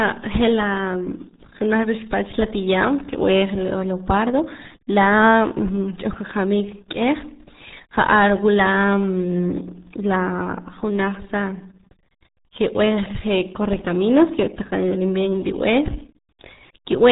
je' laa junaj ruxpach la ti'yaan ke b'eh leopardo laa rich'oq ajomik k'eh ja'ar wula laa junaj sa ke b'eh je' correcaminos ke tahqa' niwat'aliim bien rib'eh